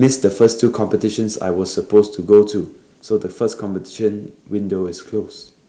missed the first two competitions I was supposed to go to so the first competition window is closed